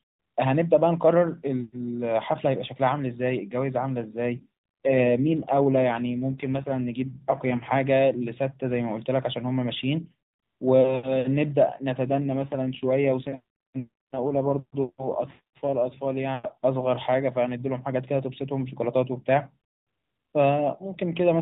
هنبدأ بقى نقرر الحفلة هيبقى شكلها عامل ازاي الجوائز عاملة ازاي آه، مين أولى يعني ممكن مثلا نجيب أقيم حاجة لستة زي ما قلت لك عشان هم ماشيين ونبدأ نتدنى مثلا شوية وسنة أولى برضو أطفال أطفال يعني أصغر حاجة فهندي لهم حاجات كده تبسطهم شوكولاتات وبتاع فممكن كده